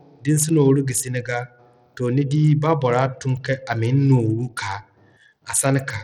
din si nooru gisi niga, to nidi b'a bora tun kay a min nooru ka, a san ka,